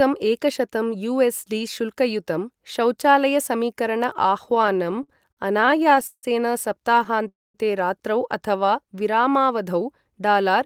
एकशतं यु.एस्.डी. शुल्कयुतं शौचालयसमीकरण आह्वानम् अनायासेन सप्ताहान्ते रात्रौ अथवा विरामावधौ डालार